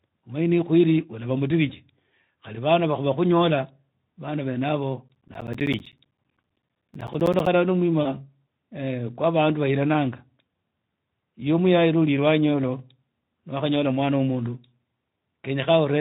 umanye na iwe khweri ulava mudiriji. ban aba khunyola bana bene habo balaba badiriji na khulondekana no omwima khwa bandu bahirananga iyo muyayi la oli ilwanyi eyo wakhanyola mwana wo mundu khenyekha ulebe